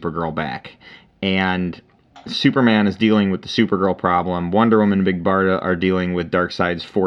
Supergirl back, and Superman is dealing with the Supergirl problem, Wonder Woman and Big Barda are dealing with Darkseid's